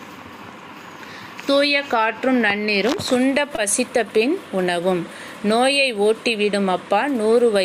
தூய காற்றும் நன்னீரும் சுண்ட பசித்த பின் உணவும் நோயை ஓட்டிவிடும் அப்பா நூறு